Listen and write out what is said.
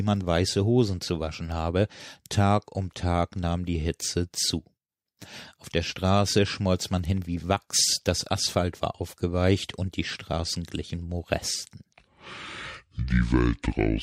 man weiße Hosen zu waschen habe. Tag um Tag nahm die Hitze zu. Auf der Straße schmolz man hin wie Wachs, das Asphalt war aufgeweicht und die Straßen glichen Moresten. Die Welt draußen